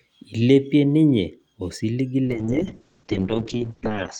ilepie ninye osiligi lenye tentoki naasita